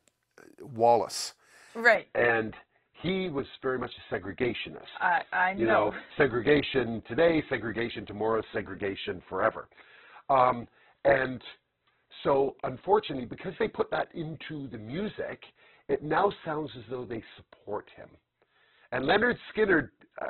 Wallace. Right. And he was very much a segregationist. I, I know. You know, segregation today, segregation tomorrow, segregation forever. Um, and so, unfortunately, because they put that into the music, it now sounds as though they support him. And Lynyrd Skynyrd,